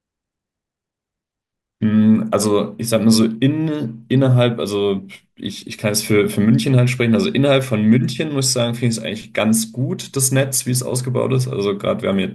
Mm, Also ich sag mal so in, innerhalb, also ich, ich kann jetzt für, für München halt sprechen, also innerhalb von München muss ich sagen, finde ich es eigentlich ganz gut, das Netz, wie es ausgebaut ist. Also gerade wir haben hier